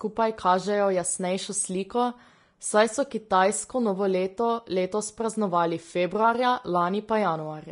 skupaj kažejo jasnejšo sliko, saj so kitajsko novo leto letos praznovali februarja, lani pa januarja.